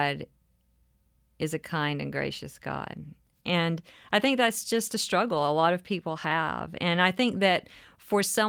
is a kind and gracious God. And I think that's just a struggle a lot of people have. And I think that for someone